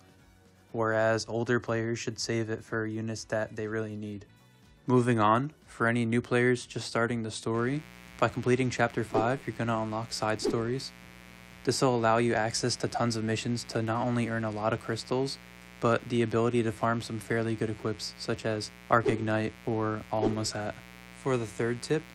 whereas older players should save it for units that they really need. Moving on, for any new players just starting the story, by completing Chapter 5, you're going to unlock side stories. This will allow you access to tons of missions to not only earn a lot of crystals, but the ability to farm some fairly good equips such as Arc Ignite or Almasat. For the third tip,